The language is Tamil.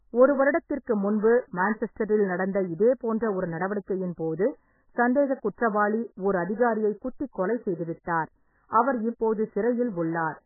ஒரு வருடத்திற்கு முன்பு மான்செஸ்டரில் நடந்த இதேபோன்ற ஒரு நடவடிக்கையின் போது சந்தேகக் குற்றவாளி ஓர் அதிகாரியை குத்திக் கொலை செய்துவிட்டார், அவர் இப்போது சிறையில் உள்ளார்.